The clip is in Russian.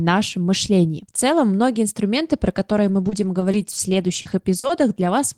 нашем мышлении. В целом, многие инструменты, про которые мы будем говорить в следующих эпизодах, для вас